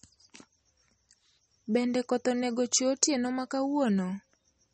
Bende koth onego chwe otieno makawuono